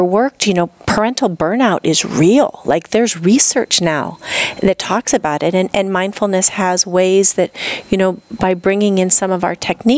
overworked. You know, parental burnout is real. Like there's research now that talks about it, and, and mindfulness has ways that, you know, by bringing in some of our techniques